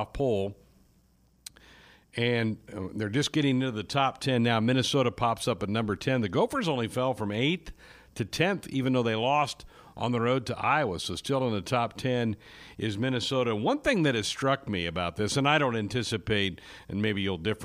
poll and uh, they're just getting into the top 10 now. Minnesota pops up at number 10. The Gophers only fell from 8th to 10th, even though they lost on the road to Iowa. So, still in the top 10 is Minnesota. One thing that has struck me about this, and I don't anticipate, and maybe you'll differ